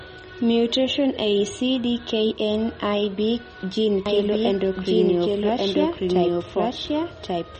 mutation ei CDKN1B gene kelo endocrine neoplasia type 4